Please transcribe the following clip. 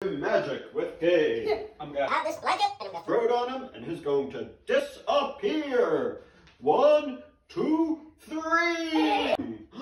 magic with Kay. Yeah. I'm gonna have this blanket and I'm gonna throw it on him and he's going to disappear. One, two, three.